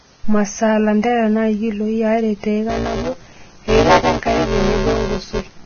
Masaa:Lanterera naa ilkiloi aare teika nabo, elita enkare tenebo engosoi.